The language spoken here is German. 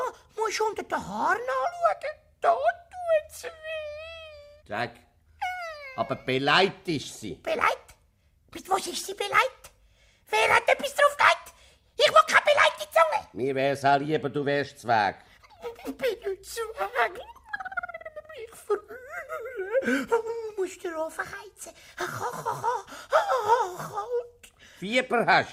musst du unter den Haaren anschauen. Sag. Aber beleidigt ist sie. Beleidigt? Mit was ist sie beleidigt? Wer hat etwas drauf gelegt? Ich will keine beleidigte Zunge. Mir wär's auch lieber, du wärst Zwerg. Ich bin nicht Zwerg. Ich verrühre. Du musst den Ofen heizen. Kalt. Fieber hast du?